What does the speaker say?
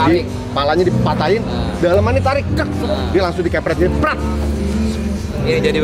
tarik di, palanya dipatahin nah. dalamannya tarik kek nah. dia langsung dikepret dia prat ini iya, jadi